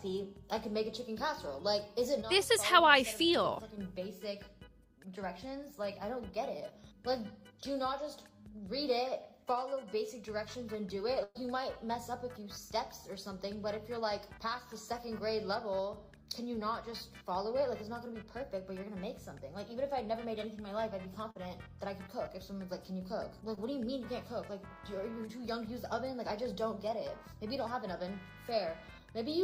recipe, I could make a chicken casserole. Like, is it not? This is how I feel. Fucking basic directions. Like, I don't get it. Like, do not just read it, follow basic directions, and do it. Like, you might mess up a few steps or something. But if you're like past the second grade level, can you not just follow it? Like, it's not gonna be perfect, but you're gonna make something. Like, even if I'd never made anything in my life, I'd be confident that I could cook. If someone's like, can you cook? Like, what do you mean you can't cook? Like, you're, you too young to use the oven? Like, I just don't get it. Maybe you don't have an oven. Fair. Maybe